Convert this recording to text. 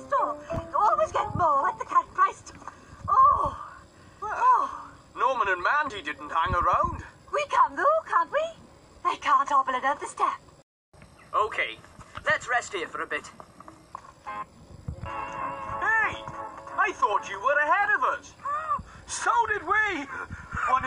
store. You always get more at the cat price store. Oh. Well, oh. Norman and Mandy didn't hang around. We can though, can't we? They can't hobble another step. Okay. Let's rest here for a bit. Hey! I thought you were ahead of us. So did we! One